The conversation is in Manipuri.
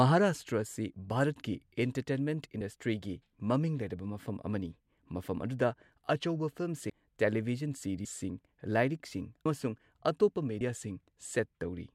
ꯃꯍꯥꯔꯥꯁꯇ꯭ꯔꯥ ꯑꯁꯤ ꯚꯥꯔꯠꯀꯤ ꯑꯦꯟꯇꯔꯇꯦꯟꯃꯦꯟꯠ ꯢꯟꯗꯁꯇ꯭ꯔꯤꯒꯤ ꯃꯃꯤꯡ ꯂꯩꯔꯕ ꯃꯐꯝ ꯑꯃꯅꯤ꯫ ꯃꯐꯝ ꯑꯗꯨꯗ ꯑꯆꯧꯕ ꯐꯤꯜꯝꯁꯤꯡ, ꯇꯦꯂꯤꯚꯤꯖꯟ ꯁꯤꯔꯤꯖꯁꯤꯡ, ꯂꯥꯢꯔꯤꯛꯁꯤꯡ, ꯑꯃꯁꯨꯡ ꯑꯇꯣꯞꯄ ꯃꯦꯗꯤꯌꯥꯁꯤꯡ ꯁꯦꯠ ꯇꯧꯔꯤ꯫